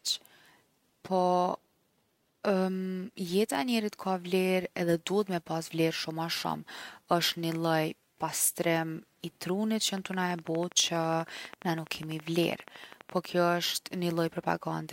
Po jeta e njerit ka vlerë edhe duhet me pas vlerë shumë ma shumë. Osht ni lloj pastrim i trunit që jon tu na e bo që na nuk kemi vlerë. Po kjo osht ni lloj propagande